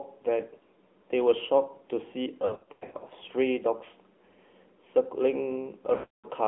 back they were shocked to see a pack of stray dogs circling around car